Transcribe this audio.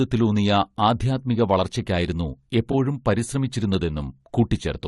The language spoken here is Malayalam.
ജീവിതത്തിലൂന്നിയ ആധ്യാത്മിക വളർച്ചയ്ക്കായിരുന്നു എപ്പോഴും പരിശ്രമിച്ചിരുന്നതെന്നും കൂട്ടിച്ചേർത്തു